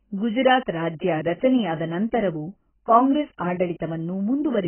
ಗುಜರಾತ್ ರಾಜ್ಯ ರಚನೆಯಾದ ನಂತರವೂ ಕಾಂಗ್ರೆಸ್ ಆಡಳಿತವನ್ನು ಮುಂದುವರಿಸಿತು.